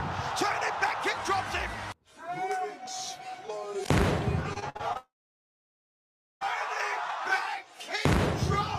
Turn him back kick drops him. Could explode. turn back kick drops